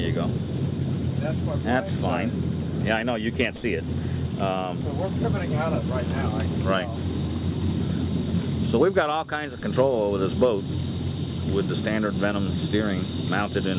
you go. That's, That's fine. Side. Yeah, I know, you can't see it. Um, so we're pivoting out of right now. right. Tell. So we've got all kinds of control over this boat with the standard Venom steering mounted in